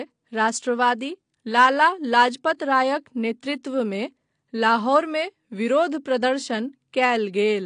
राष्ट्रवादी लाला लाजपत रायक नेतृत्वमे लाहौरमे विरोध प्रदर्शन कयल गेल।